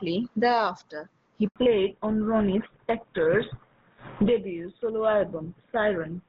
thereafter, he played on Ronnie Spector's debut solo album "Siren".